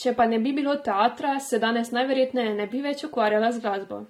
Če pa ne bi bilo teatra, se danes najverjetneje ne bi več ukvarjala z glasbo.